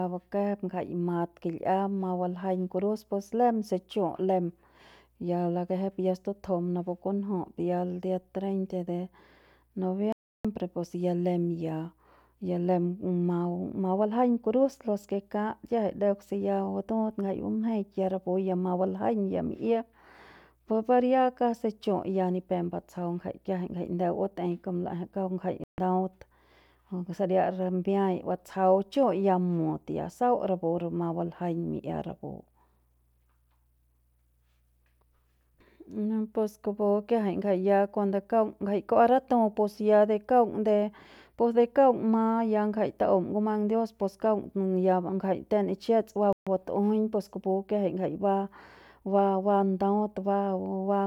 bakejep ngjai mat kil'iam ma baljaiñ kurus pus lem chu lem ya lekejep ya statjum napu kunju ya dia treinta de noviembre pus ya lem ya ya lem ma ma baljaiñ kurus los ke kat kiajai deuk se ya batut jai bumjeiñ rapu ya mabaljaiñ ya mi'ia per ya kasi chu ya ni pep batsjau jai kiajai jai ndeu batei kom la'ejei kauk ngjai ndaut saria rimbiai batsjau chu ya mut ya sau rapupu ma baljaiñ mi'ia rapu no pus kupu kiajai ngjai ya kuande kaung ya kua ratu pus ya de kaung de pus de kaung ma ya ngjai taum ngumang dios pus kaung ya ngjai ten nixets ba batujuiñ pus kupu kiajai jai ba ba ba ndaut ba ba